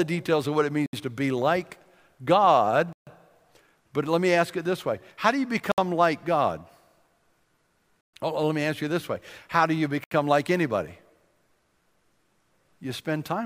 details of what it means to be like God, but let me ask it this way How do you become like God? Oh, oh, let me answer you this way How do you become like anybody? You spend time